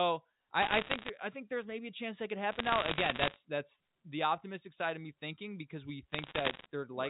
So I, I think there, I think there's maybe a chance that could happen now. Again, that's that's the optimistic side of me thinking because we think that they're likely